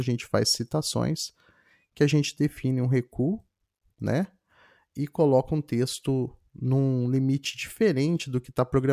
gente faz citações, que a gente define um recuo, né? E coloca um texto num limite diferente do que está programado